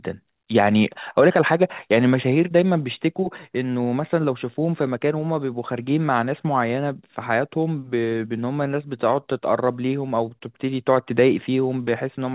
جدا يعني اقول لك على حاجه يعني المشاهير دايما بيشتكوا انه مثلا لو شافوهم في مكان هما بيبقوا خارجين مع ناس معينه في حياتهم ب... بان هما الناس بتقعد تتقرب ليهم او تبتدي تقعد تضايق فيهم بحيث ان هم